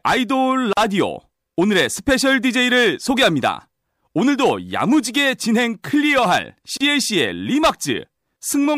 아이돌 라디오 오늘의 스페셜 DJ를 소개합니다. 오늘도 야무지게 진행 클리어할 CLC의 리막즈,